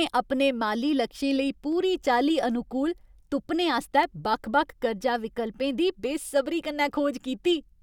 अपने माली लक्षें लेई पूरी चाल्ली अनुकूल तुप्पने आस्तै बक्ख बक्ख कर्जा विकल्पें दी बेसबरी कन्नै खोज कीती।